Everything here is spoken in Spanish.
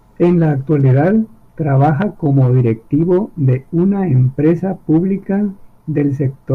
En la actualidad trabaja como directivo de una empresa pública del sector